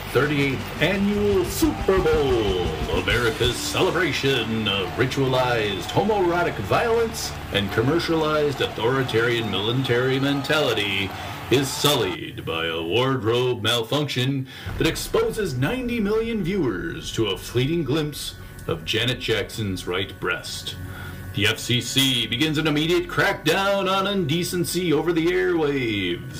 38th Annual Super Bowl, America's celebration of ritualized homoerotic violence and commercialized authoritarian military mentality, is sullied by a wardrobe malfunction that exposes 90 million viewers to a fleeting glimpse of Janet Jackson's right breast. The FCC begins an immediate crackdown on indecency over the airwaves.